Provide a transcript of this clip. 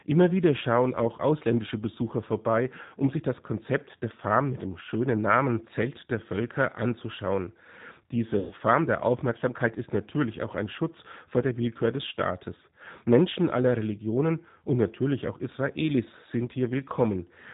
Immer wieder schauen auch ausländische Besucher vorbei, um sich das Konzept der Farm mit dem schönen Namen Zelt der Völker anzuschauen. Diese Farm der Aufmerksamkeit ist natürlich auch ein Schutz vor der Willkür des Staates. Menschen aller Religionen und natürlich auch Israelis sind hier willkommen.